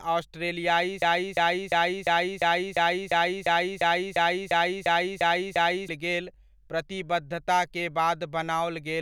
ऑस्ट्रेलियाइ गेल प्रतिबद्धता के बाद बनाओल गेल